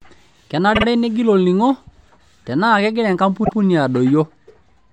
Kenare negili olning'o tenaa kegira enkampuni adoyio.